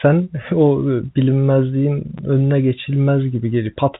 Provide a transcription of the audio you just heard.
o e, bilinmezliğin önüne geçilmez gibi geliyor. Patron